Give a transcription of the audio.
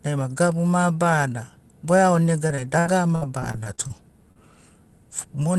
next eleksin ma eagomanini